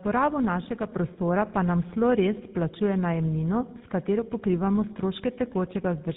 uporabo našega prostora pa nam Slorest plačuje najemnino, s katero pokrivamo stroške tekočega